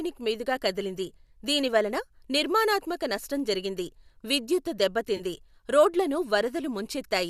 మీదుగా కదిలింది, దీని వలన నిర్మాణాత్మక నష్టం జరిగింది, విద్యుత్తు దెబ్బతింది, రోడ్లను వరదలు ముంచెత్తాయి.